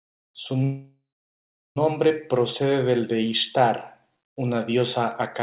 Su nombre procede del de Ishtar, una diosa